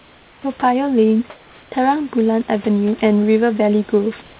Toa Payoh Lane Terang Bulan Avenue and River Valley Grove